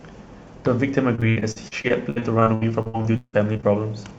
the victim agreed as she had planned to run away from home due to family problems